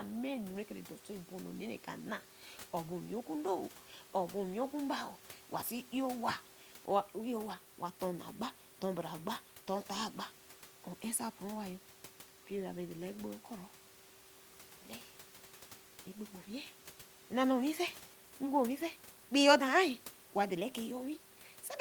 damainu ra do so bo yen kara na obo wekundo eh. obo wekumba oo. wa see eyeh owa. owa eyeh owa. owa ten agba. ton bere agba. ton otar agba on ensa pro wayo. mpioyo aberai gbe koro. yellae. ekpopowie. na noo owin sey. kpii yo doan eh. kei yo owin. ra